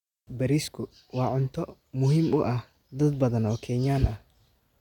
Bariisku waa cunto muhiim u ah dad badan oo Kenyan ah.